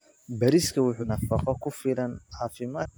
Bariiska wuxuu nafaqo ku filan caafimaadka.